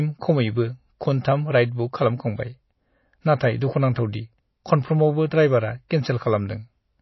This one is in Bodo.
खमैबो खुनथाम राइड बुक खालामखांबाय, नाथाय दुखुनांथाव दि खनफ्रोमावबो ड्राइबारा केन्सेल खालामदों।